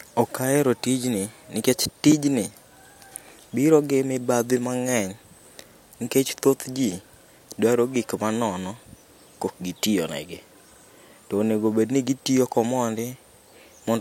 Ok ahero tijni nikech tijni biro gi mibadhi mang'eny nikech thoth jii dwaro gik manono, kok gitiyo ne gi. Tonego bed ni gitiyo komondi mond